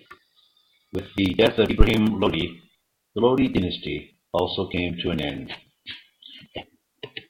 With the death of Ibrahim Lodi, the Lodi dynasty also came to an end.